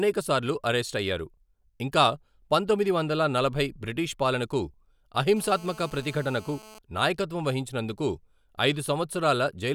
అనేక సార్లు అరెస్టయ్యారు, ఇంకా పంతొమ్మిది వందల నలభై బ్రిటిష్ పాలనకు అహింసాత్మక ప్రతిఘటనకు నాయకత్వం వహించినందుకు ఐదు సంవత్సరాల జైలు